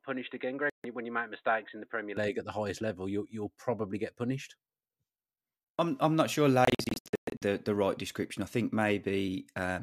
punished again. Gregg, you when you make mistakes in the Premier League at the highest level, you'll you'll probably get punished. I'm I'm not sure lazy is the, the, the right description. I think maybe um,